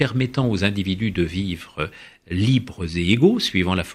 permettant aux individus de vivre libres et égaux, suivant la